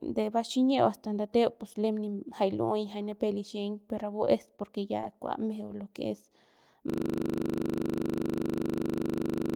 de va xiñiu asta ndateu pus lem jay nipem lu'uey jay nipep lixiñ pe rapu es porque ya kua mejeu lo que es